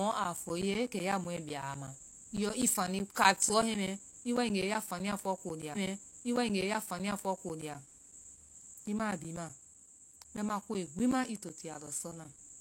aa fɔ i ye, kɛ yaa biya ma yɔ i fani, ka sɔɔ hɛŋɛ mɛɛ, i waegee ya faniya fɔ ko lia. i ma bihi ma. bɛimaa koe gbi maa i to tiya a lɔ sɔna.